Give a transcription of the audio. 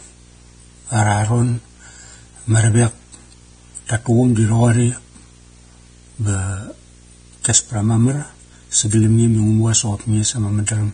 ara aron. Ma ravek ta tuqum di roqori. Ba, tes para mamar sagalam nge me ngam uqa soqop nge sama madaram